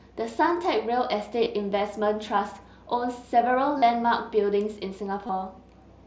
the Suntec real estate investment trust owns several landmark buildings in Singapore